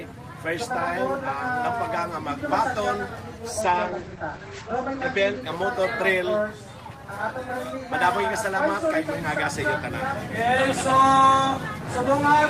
first time ang ah, napagang magbaton sa event nga motor trail Madamoy nga salamat kay mga nga sa inyo tanan. Okay, eh, so sa mga